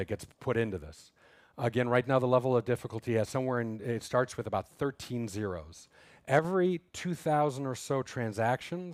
gets put into this. Again, right now the level of difficulty has somewhere in, it starts with about 13 zeros. Every 2,000 or so transactions,